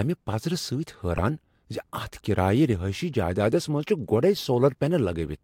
امہ پزرٕ سۭتۍ حیران ز اتھ کرایہ رہایشی جائیدادس منز چھ گۄڈے سولر پینل لگٲوِتھ